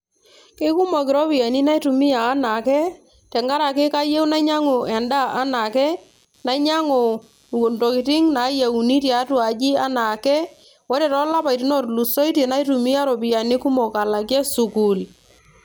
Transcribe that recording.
Keikumok iropiyiani naitumia anaake tenkaraki kayieu nainyiangu endaa anaake ,nainyiangu intokitin nayieuni tiatua aji anaake. ore tolapaitin otulusoitie naitumia iropiyiani kumok alakie sukuul.